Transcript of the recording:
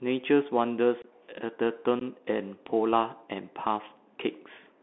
Nature's Wonders Atherton and Polar and Puff Cakes